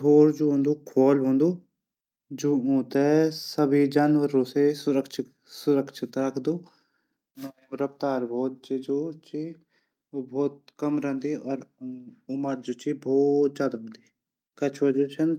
कठोर खोल हूंदू जू ऊंथै सभी जानवरों से सुरक्षित रखदू। ऊंकी रफ्तार बहुत कम रैंदी। कछुआ जू जमीन और